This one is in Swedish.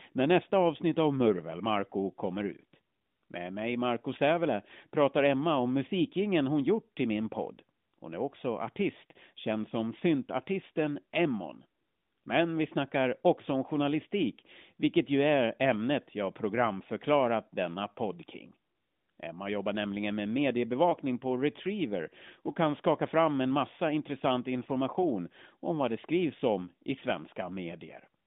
när nästa avsnitt av Murvel Marco kommer ut. Med mig, Marco Sävele, pratar Emma om musikingen hon gjort till min podd. Hon är också artist, känd som syntartisten Emmon. Men vi snackar också om journalistik, vilket ju är ämnet jag programförklarat denna podd kring. Emma jobbar nämligen med mediebevakning på Retriever och kan skaka fram en massa intressant information om vad det skrivs om i svenska medier.